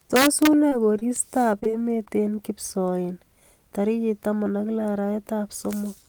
Tos unee koristob emet eng kipsoen tarik taman ak loo arap somok